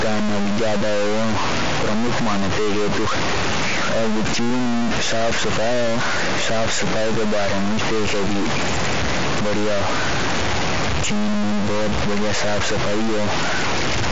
गाना बहुत अच्छा मानते हैं।